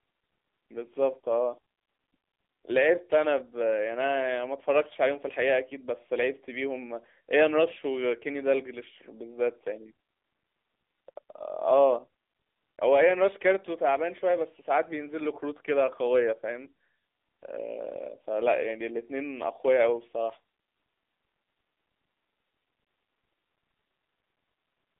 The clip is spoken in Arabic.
بالظبط اه لعبت انا ب... يعني انا يعني ما اتفرجتش عليهم في الحقيقة اكيد بس لعبت بيهم ايان راش وكيني دالجلش بالذات يعني اه هو ايان راش كارته تعبان شوية بس ساعات بينزل له كروت كده قوية فاهم آه فلا يعني الاتنين اقوياء قوي بصراحة